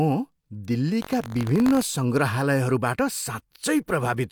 म दिल्लीका विभिन्न सङ्ग्रहालयहरूबाट साँच्चै प्रभावित